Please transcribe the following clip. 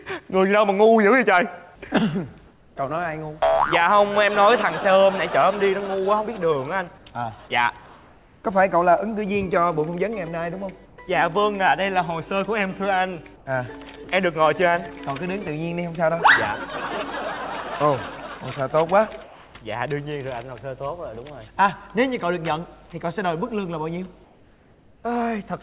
Người đâu mà ngu dữ vậy trời Cậu nói ai ngu? Dạ không, em nói thằng xe ôm nãy chở em đi nó ngu quá, không biết đường á anh à. Dạ Có phải cậu là ứng cử viên cho buổi phỏng vấn ngày hôm nay đúng không? Dạ vâng ạ, à, đây là hồ sơ của em thưa anh À Em được ngồi chưa anh? Còn cứ đứng tự nhiên đi, không sao đâu Dạ Ồ, hồ sơ tốt quá Dạ đương nhiên rồi anh, hồ sơ tốt rồi, đúng rồi À, nếu như cậu được nhận thì cậu sẽ đòi mức lương là bao nhiêu? Ai, thật